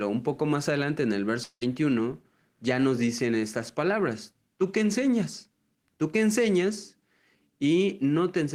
un poco más adelante en el verso 21, ya nos dicen estas palabras. Tú que enseñas, tú que enseñas y no te